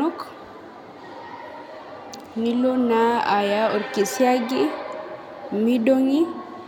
nilo naa aya orkisiagi midong'i,